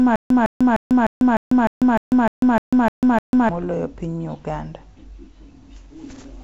moloyo piny Uganda